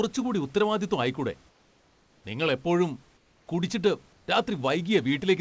കുറച്ചുകൂടി ഉത്തരാവാദിത്വം ആയിക്കൂടെ ? നിങ്ങൾ എപ്പോഴും കുടിച്ചിട്ട് രാത്രി വൈകിയാ വീട്ടിലേക്ക്